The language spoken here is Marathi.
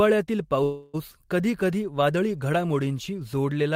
हिवाळ्यातील पाऊस कधीकधी वादळी घडामोडींशी जोडलेला